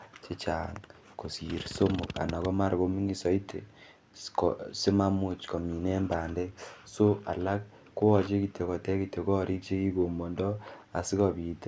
chechang kosir somok anan mara komining zaidi simaimuch kominen pandek k so alak koyochei kotech kityo korik chekikomboondoi asikopit